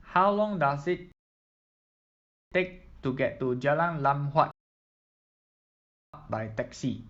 how long does it take to get to Jalan Lam Huat by taxi